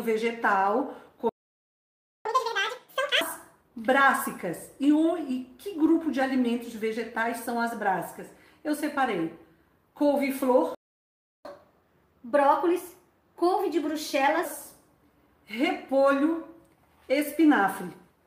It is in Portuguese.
Vegetal, Comida de Verdade, são as brássicas. E, um, e que grupo de alimentos vegetais são as brássicas? Eu separei couve-flor, brócolis, couve de bruxelas, repolho, espinafre.